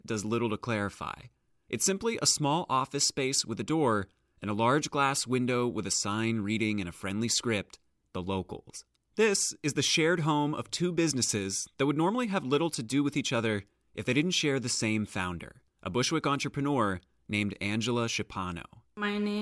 does little to clarify. It's simply a small office space with a door and a large glass window with a sign reading in a friendly script, The Locals. This is the shared home of two businesses that would normally have little to do with each other if they didn't share the same founder, a Bushwick entrepreneur named Angela Schipano. My name